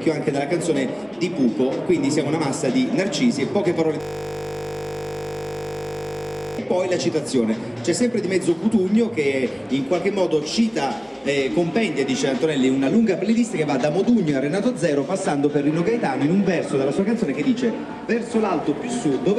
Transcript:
anche dalla canzone di Pupo, quindi siamo una massa di narcisi e poche parole di poi la citazione, c'è sempre di mezzo Cutugno che in qualche modo cita eh, compendia dice Antonelli una lunga playlist che va da Modugno a Renato Zero passando per Rino Gaetano in un verso della sua canzone che dice verso l'alto più su dove